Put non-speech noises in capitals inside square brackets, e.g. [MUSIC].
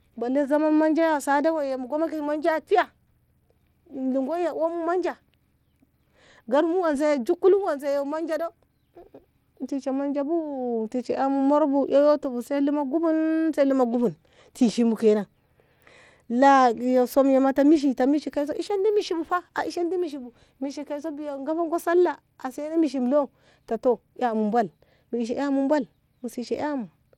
balle zaman manja woi tsada woi mu goma manja tiya ngo yiya a omu manja garinmu woi yo jukkulu wonse yo manja ɗo [HESITATION] mu tishe manja bu tishe ƙa mu mor bu ei yoto bu kaba lumak guhun sai lamak guhun tishinmu kenan la yo som e ta mishi mishi kaiso ishendi mishi bu fa a ishendi mishi bu biya ngahonko sallah a sena mishi lo ta toh amu bal mu ishe ƙamu bal mu seshe ƙamu